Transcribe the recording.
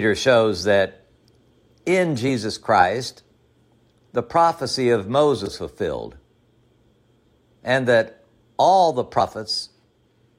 Peter shows that in Jesus Christ, the prophecy of Moses was fulfilled, and that all the prophets